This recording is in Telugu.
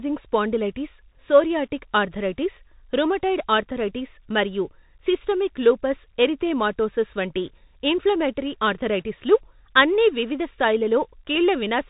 spondylitis, psoriatic arthritis, rheumatoid arthritis మరియు సిస్టమిక్ లూపస్ ఎరిథెమాటోసస్ వంటి ఇన్ఫ్లమేటరీ ఆర్థరైటిస్లు అన్నీ వివిధ స్థాయిలలో కీళ్ళ